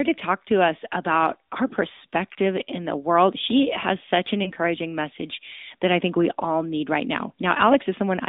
to talk to us about our perspective in the world. She has such an encouraging message that I think we all need right now. Now, Alex is someone I